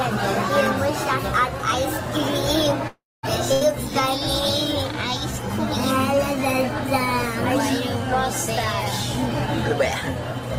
and here we shot at ice cream. It looks like ice cream. Hello Dada. mustache.